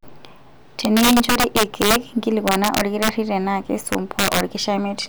Tenikinchori ilkeek, nkilikuana olkitarri tenaa keisumbua olkishamiet